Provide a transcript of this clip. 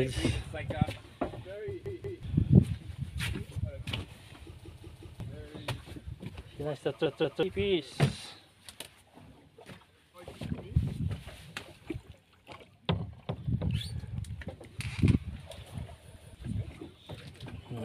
Yes, that's a jellyfish.